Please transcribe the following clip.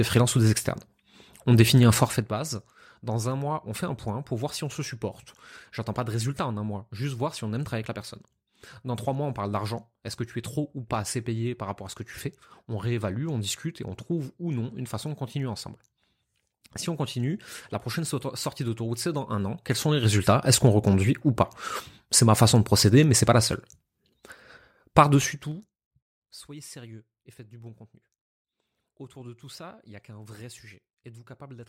freelances ou des externes. On définit un forfait de base. Dans un mois, on fait un point pour voir si on se supporte. J'attends pas de résultat en un mois, juste voir si on aime travailler avec la personne. Dans trois mois, on parle d'argent. Est-ce que tu es trop ou pas assez payé par rapport à ce que tu fais On réévalue, on discute et on trouve ou non une façon de continuer ensemble. Si on continue, la prochaine sortie d'autoroute, c'est dans un an. Quels sont les résultats Est-ce qu'on reconduit ou pas C'est ma façon de procéder, mais c'est pas la seule. Par-dessus tout, soyez sérieux et faites du bon contenu. Autour de tout ça, il n'y a qu'un vrai sujet êtes-vous capable